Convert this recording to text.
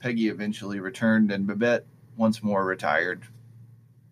Peggy eventually returned and Babette once more retired.